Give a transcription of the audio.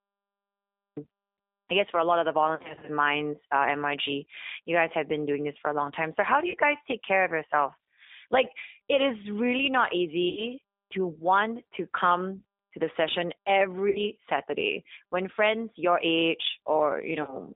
And I guess for a lot of the volunteers with Minds uh, MYG, you guys have been doing this for a long time. So how do you guys take care of yourselves? Like it is really not easy to want to come to the session every Saturday when friends your age or you know